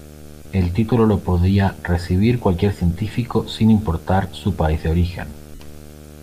El título lo podía recibir cualquier científico sin importar su país de origen.